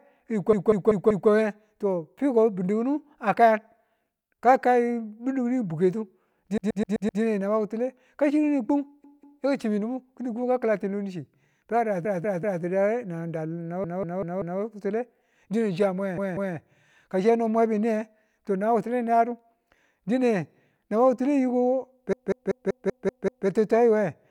ko kwange to fiko bin dikinu a kayan kakai bin dikinu buketu, dine naba ki̱tule ka shiru kini kum ka chibe nibu ka ki̱late lonichi beka daratinu darane dine chi nan niba mwenge kano chiya mwebu niye no hena yadu. naka kitule ayiko beti twayiyuwe